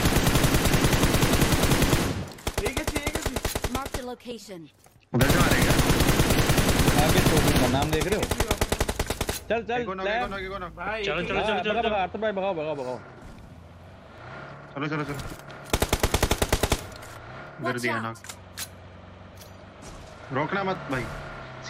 location. उधर जा रहे हैं आगे छोड़ तो दूंगा नाम देख रहे हो चल चल भाई चलो चलो चलो चलो भगा तो भाई भगाओ भगाओ भगाओ चलो चलो चलो उधर दिया ना रोकना मत भाई